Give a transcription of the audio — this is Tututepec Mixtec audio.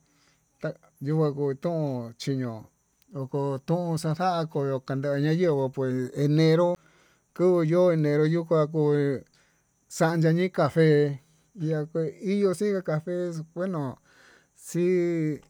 ta'a ñuka koitón chiño'o oko tón xa'a xa'a ko'ó nakanda nayenguó pues enero kuu yo'ó enero yuu kua kui xannga ñii café, iha kuu iha xingue café ngueno xii